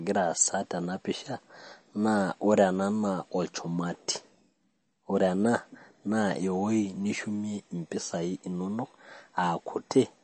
nagira aasa tenapisha naa ore ena naa olchumati ore ena naa ewoi nishumie impisai inonok akuti